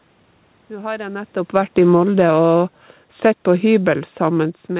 Nå har jeg nettopp vært i Molde og sett på hybel sammen med